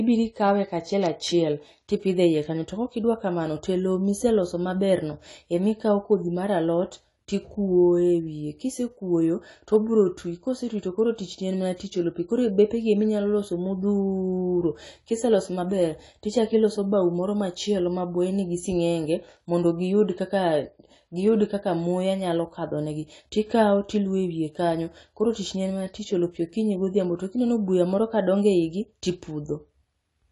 ibiro ikawe kachiel achiel tipidhe eiye kanyo to ka ok idwa kamano to e loo miseloso maber no ema ikao kodhi mar alot tikuro ewiye, kisekuoyo tobiro tii, kosetii tokoro tich ni en mana tich olo pii. Koro bepe gi ema inya loso modhuro .Kiseloso maber tichak iloso bao moro machielo ma buoye nigi singenge mondo giyud kaka ,giyud kaka muya nyalo kadho negi tikao tiluoyo ewiye kanyo, koro tichni en mana olo pii gokinyi godhiambo to ka ineno buya moro kadongo eigi tipudho